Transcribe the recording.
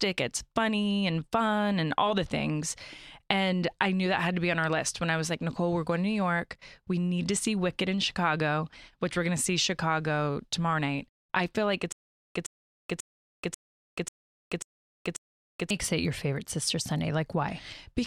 it's funny and fun and all the things." And I knew that had to be on our list when I was like, "Nicole, we're going to New York. We need to see Wicked in Chicago, which we're going to see Chicago tomorrow night." I feel like it's makes it your favorite sister Sunday? Like why?